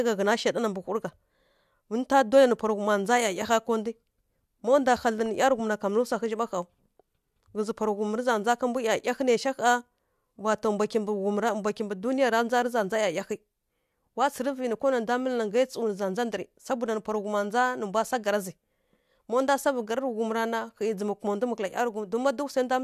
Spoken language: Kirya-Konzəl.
gha wunǝ satan mɓǝ wur gha nǝ ta dolǝ nǝ pa rǝ ghum nja iyayaghǝ ndǝ ma nda hadlǝn nǝ ˈyaraghum na ka mǝl swa ghǝzǝ mɓa ghɑw ghǝzǝ pa rǝ ghum tǝ nja mbwa iyayaghǝ nǝ sha hya wa to mbwa kimɓǝ ghum kimɓǝ duniya tǝ nja iyayaghǝ wa tsǝrǝvǝ nǝ nda mǝl nǝ za nja ndǝr saboda nǝ pa ri ghum nja nǝ mbwa swa garazǝ ma nda savǝ gara ta ghum tana hyi jim kuma nda kǝl ˈyaraghum domin duk nda